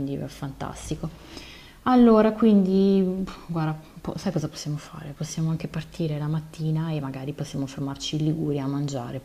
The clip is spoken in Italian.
quindi è fantastico. Allora, quindi, pff, guarda, po- sai cosa possiamo fare? Possiamo anche partire la mattina e magari possiamo fermarci in Liguria a mangiare,